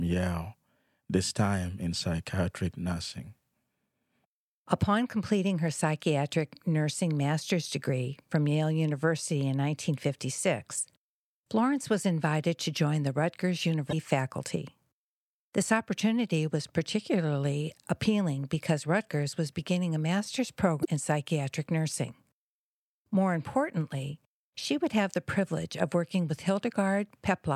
Yale this time in psychiatric nursing. Upon completing her psychiatric nursing master's degree from Yale University in 1956, Florence was invited to join the Rutgers University faculty. This opportunity was particularly appealing because Rutgers was beginning a master's program in psychiatric nursing. More importantly, she would have the privilege of working with Hildegard Peplau